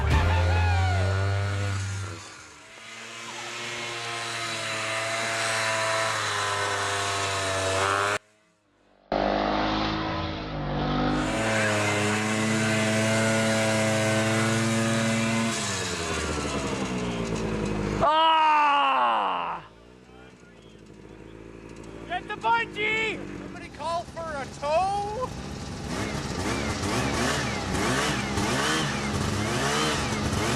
call for a tow?